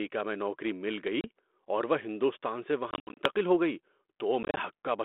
میں نوکری مل گئی اور وہ ہندوستان سے وہاں منتقل ہو گئی تو میں ہکا